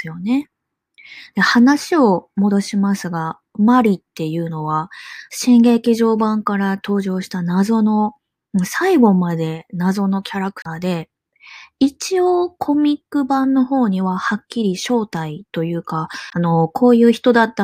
よね。で話を戻しますが、マリっていうのは、新劇場版から登場した謎の、最後まで謎のキャラクターで、一応コミック版の方にははっきり正体というか、あの、こういう人だった